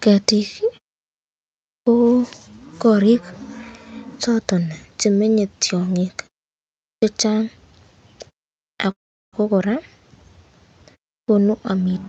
Ketik ko korik choton chemenye tyongik chechang, ako koraa konu